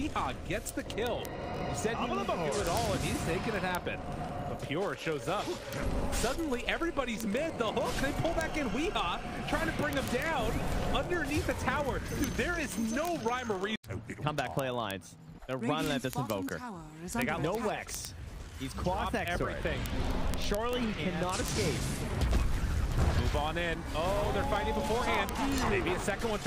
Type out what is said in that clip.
Weehaw gets the kill. He said he would do it all, and he's making it happen. But Pure shows up. Suddenly, everybody's mid. The hook, they pull back in Weehaw, trying to bring him down underneath the tower. Dude, there is no rhyme or reason. Comeback play alliance. They're Radiant's running at this Invoker. They got no attack. Wex. He's cross everything. Surely he cannot escape move on in. Oh, they're fighting beforehand. Maybe a second one